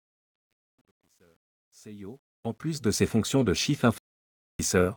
Chief Executive Officer, CEO, en plus de ses fonctions de Chief Information Officer,